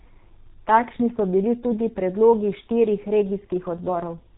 Takšni so bili tudi predlogi štirih regijskih odborov.